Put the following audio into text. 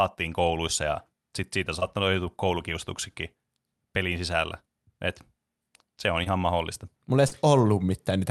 pelattiin kouluissa ja sit siitä saattaa löytyä koulukiustuksikin pelin sisällä. Et se on ihan mahdollista. Mulla ei edes ollut mitään niitä